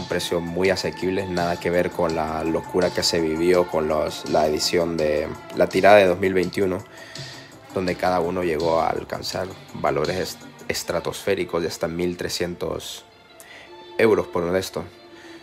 un precio muy asequible, nada que ver con la locura que se vivió con la edición de la tirada de 2021 donde cada uno llegó a alcanzar valores estratosféricos de hasta 1.300 euros por uno de